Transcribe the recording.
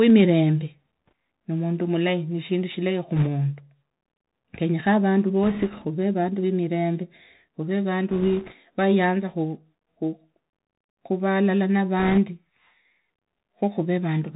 wimirembe ni mundu nishinda shirai khumundu genyekha vandu vosi khavee vandu vimirembe khuvee vandu vayanza khuvaa alala navandi khu khuvee vanda